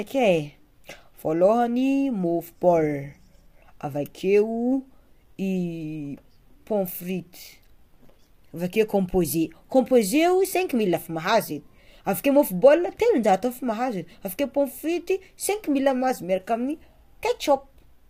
ndraiky voalohany mofo baolina avakeo i pomme frity avakeo composé, composé cinq mille afa mahazo e, avakeo mofo baolina telonjato efa mahazo, avakeo pomme frity cinq mille mahazo miaraka amin'ny ketchup.